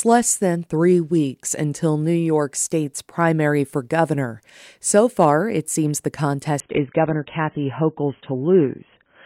less than three weeks until New York State's primary for governor. So far, it seems the contest is Governor Kathy Hochul's to lose.